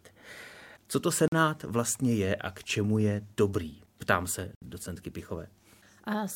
Co to senát vlastně je a k čemu je dobrý? Ptám se docentky Pichové.